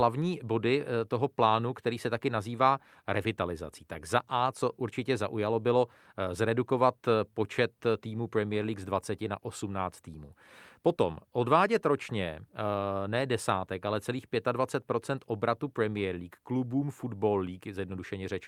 hlavní body eh, toho plánu, který se taky nazývá revitalizací. Tak za A, co určitě zaujalo, bylo eh, zredukovat počet týmů Premier League z 20 na 18 týmů. Potom odvádět ročně ne desátek, ale celých 25 obratu Premier League klubům Football League, zjednodušeně řečeno